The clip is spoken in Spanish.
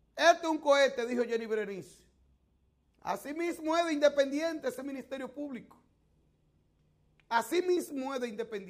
Este es un cohete, dijo Jenny Berenice. Así mismo es de independiente ese ministerio público. Así mismo es de independiente.